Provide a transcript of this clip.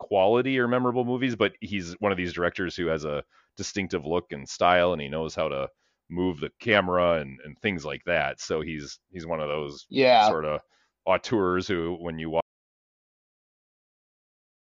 quality or memorable movies, but he's one of these directors who has a distinctive look and style, and he knows how to move the camera and, and things like that. So he's he's one of those yeah. sort of auteurs who, when you watch